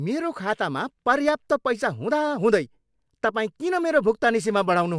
मेरो खातामा पर्याप्त पैसा हुँदाहुँदै तपाईँ किन मेरो भुक्तानी सीमा बढाउनुहुन्न?